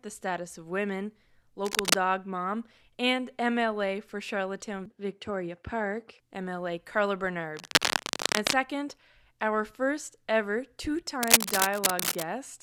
the status of women, local dog mom, and MLA for Charlottetown Victoria Park, MLA Karla Bernard. And second, our first ever two time dialogue guest,